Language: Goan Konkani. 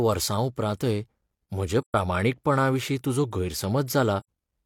वर्सां उपरांतय म्हज्या प्रामाणीकपणाविशीं तुजो गैरसमज जाला,